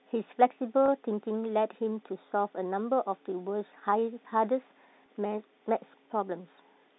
his flexible thinking led him to solve A number of the world's hardest maths maths problems